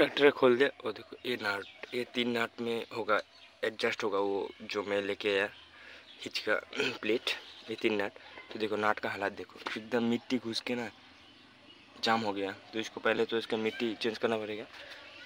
tractor खोल दिया और देखो ए नाट ए तीन नाट में होगा एडजस्ट होगा वो जो मैं लेके आया हिचका प्लेट ये तीन नाट तो देखो नाट का हालात देखो एकदम मिट्टी घुस के ना जाम हो गया तो इसको पहले तो इसका मिट्टी चेंज करना पड़ेगा